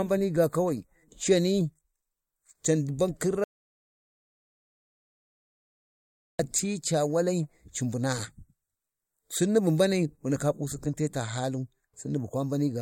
mbani kawai, cani can ban khin ti ci ca walai mbunaa, Sinni bu mbanai wu ndaka p’usu khin te ta canu, Sinni bu kwa mbani ga,